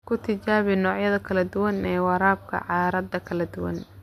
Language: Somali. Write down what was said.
Ku tijaabi noocyada kala duwan ee waraabka carrada kala duwan.